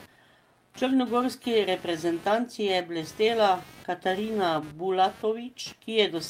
V črnogorski reprezentanci je blestela Katarina Bulatović, ki je